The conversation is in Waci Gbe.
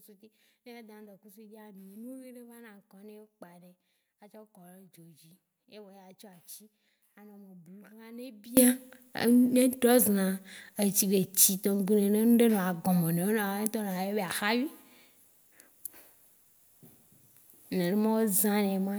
dzi. Ne eya daɖe ŋdɔkusu dzia, nu nui ɖe va na a kɔnɛ o kpanɛ a tsɔ kɔɖe dzo dzi ewɔ ya tsɔ atsi a nɔ me blu, ne ebia, en- ne eɖɔzi na shigbe etsi tɔŋgbe nene ŋɖe nɔna gɔme nɔna oŋtɔ na yɔɛ be ahayũ. Nene ma o zã nɛ ma,